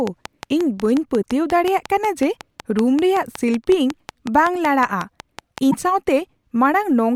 ᱤᱧ ᱵᱟᱹᱧ ᱯᱟᱹᱛᱭᱟᱹᱣ ᱫᱟᱲᱮᱭᱟᱜ ᱠᱟᱱᱟ ᱡᱮ ᱨᱩᱢ ᱨᱮᱭᱟᱜ ᱥᱤᱞᱯᱤᱧ ᱵᱟᱝ ᱞᱟᱲᱟᱜᱼᱟ ! ᱤᱧ ᱥᱟᱣᱛᱮ ᱢᱟᱲᱟᱝ ᱱᱚᱝᱠᱟ